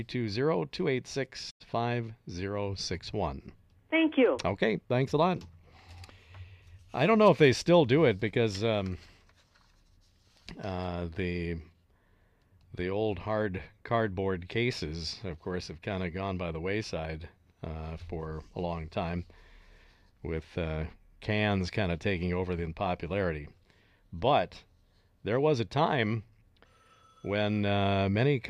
320-286-5061. Thank you. Okay, thanks a lot. I don't know if they still do it because um, uh, the the old hard cardboard cases, of course, have kind of gone by the wayside uh, for a long time, with uh, cans kind of taking over the popularity. But there was a time when uh, many